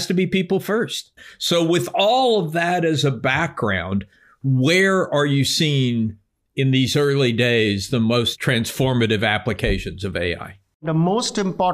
to be people first. So, with all of that as a background, where are you seeing in these early days the most transformative applications of AI? The most important